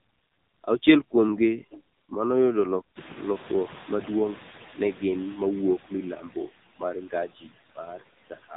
auchiel kuom gi manoyudo lokruok maduong' ne gin mawuok milambo mar ngaji ma Sahara